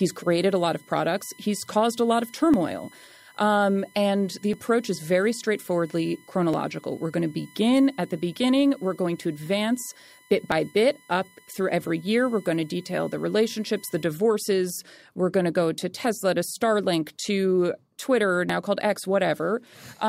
He's created a lot of products. He's caused a lot of turmoil. Um, and the approach is very straightforwardly chronological. We're going to begin at the beginning, we're going to advance bit by bit up through every year. We're going to detail the relationships, the divorces. We're going to go to Tesla, to Starlink, to Twitter, now called X, whatever.